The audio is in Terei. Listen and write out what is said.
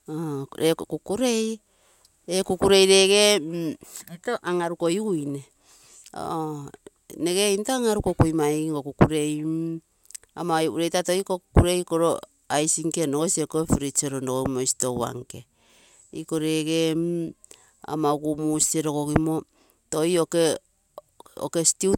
Eee kukurei rege into an arukogiguine, nnege into an anikokui maigim ee kukulei mm ama ureita toi iko kukulei koroo ke nke onogosi ekopiro freezer auu lonrogogimoi. Iko rege oi ama ugusiee rogogimo toi okee stew